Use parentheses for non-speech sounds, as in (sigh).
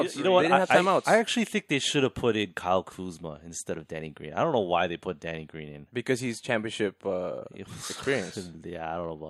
You know what? They didn't I, have timeouts. I, I actually think they should have put in Kyle Kuzma instead of Danny Green. I don't know why they put Danny Green in. Because he's championship uh, (laughs) experience. yeah, I don't know